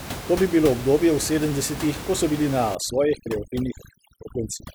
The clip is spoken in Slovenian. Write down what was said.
To bi bilo obdobje v sedemdesetih, ko so bili na svojih kreativnih vrhuncih.